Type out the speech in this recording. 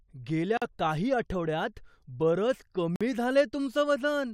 गेल्या काही आठवड्यांत बरंच कमी झालंय तुमचं वजन!